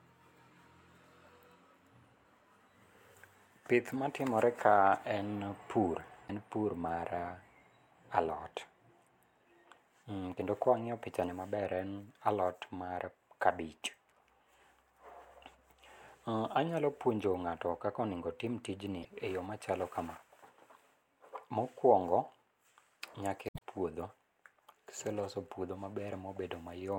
pith matimore ka en pur, en pur mar alot, kendo kwa wang'iyo pichani maber, en alot mar cabbage. Anyalo puonjo ng'ato kako onego otim tijni e yo machalo kama. Mokwongo, nyakilos puodho. kiseloso puodho maber mobedo mayom